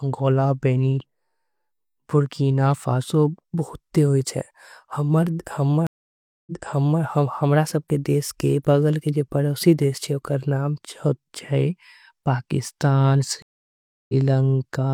वंगोला, बेनी, पुरकीना, फासोग हमरा। सब के देश के बगल के जिए पर उसी देश चहें। उकर नाम चहें। पाकिस्तान, स्रिलंकब,